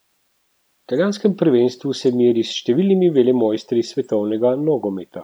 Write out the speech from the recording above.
V italijanskem prvenstvu se meri s številnimi velemojstri svetovnega nogometa.